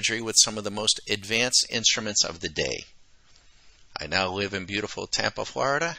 with some of the most advanced instruments of the day. I now live in beautiful Tampa, Florida.